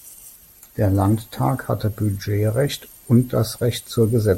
Der Landtag hatte Budgetrecht und das Recht zur